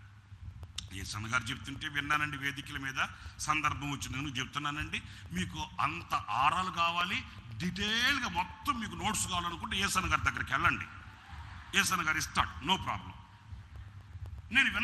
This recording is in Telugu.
ఏసన్న గారు చెప్తుంటే విన్నానండి వేదికల మీద సందర్భం వచ్చి నేను చెప్తున్నానండి మీకు అంత ఆరాలు కావాలి డీటెయిల్గా మొత్తం మీకు నోట్స్ కావాలనుకుంటే ఏసన్న గారి దగ్గరికి వెళ్ళండి ఏసన్న గారు ఇస్తాడు నో ప్రాబ్లం నేను విన్న